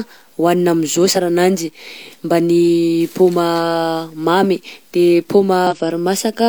hohanina am'zao sara ananjy mban'ny paoma mamy, paoma vary masaka